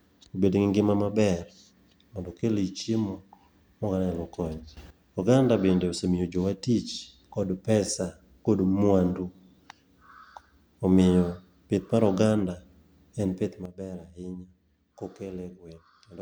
obedgi ngima maber mondo okelni chiemo. Oganda bende osemiyo jowa tich, kod pesa kod mwandu. Omiyo pith mar oganda en pith maber ahinya kokele e gweng' kendo